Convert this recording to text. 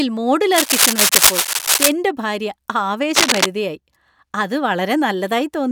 Modular kitchen‍ വെച്ചപ്പോൾ എന്‍റെ ഭാര്യ ആവേശഭരിതയായി. അത് വളരെ നല്ലതായി തോന്നി!